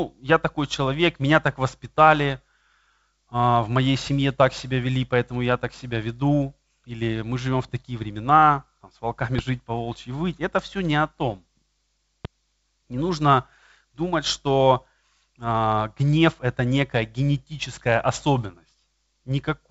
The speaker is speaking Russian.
я такой человек, меня так воспитали, а, в моей семье так себя вели, поэтому я так себя веду, или мы живем в такие времена, там, с волками жить по волчьи выть. Это все не о том. Не нужно думать, что э, гнев это некая генетическая особенность. Никакой,